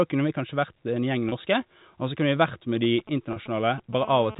da kunne vi kanskje vært en gjeng norske, og så kunne vi vært med de internasjonale bare av og